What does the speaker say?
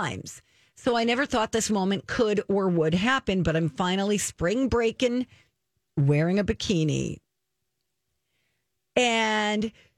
times. So I never thought this moment could or would happen, but I'm finally spring breaking, wearing a bikini. And